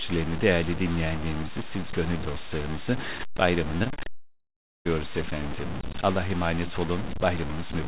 değerli dinleyenlerimizi, siz gönül dostlarımızı bayramını ediyoruz efendim. Allah emanet olun, bayramınız